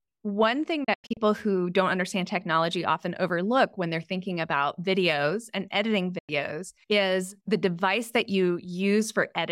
one thing that people who don't understand technology often overlook when they're thinking about videos and editing videos is the device that you use for